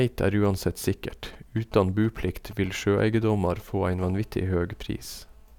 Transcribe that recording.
Eitt er uansett sikkert, utan buplikt vil sjøeigedomar få ein vanvittig høg pris.